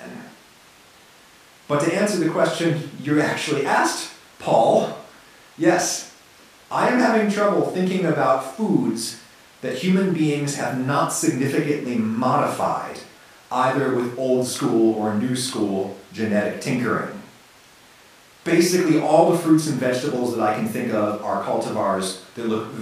But to answer the question you actually asked, Paul, Yes, I am having trouble thinking about foods that human beings have not significantly modified, either with old school or new school genetic tinkering. Basically, all the fruits and vegetables that I can think of are cultivars that look